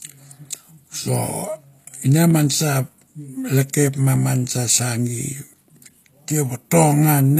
So ine man sar lekep ma man sa sa gi te voto ngan